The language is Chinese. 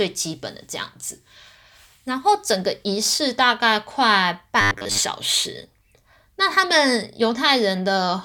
基本的这样子。然后整个仪式大概快半个小时。那他们犹太人的